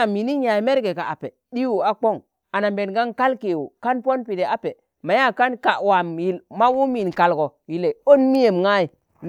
nam yiniṇ yaaz merge ga ape ɗiwu a kọṇ, ananbeen gan kal kiwo kan pon pidi ape mo yaa kan ka' waa yil mawum yin kalgo yile on miyem gai,